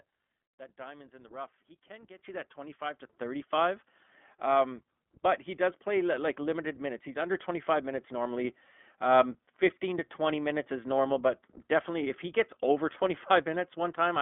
that diamonds in the rough he can get you that 25 to 35 um, but he does play like limited minutes he's under 25 minutes normally um, 15 to 20 minutes is normal, but definitely if he gets over 25 minutes one time, I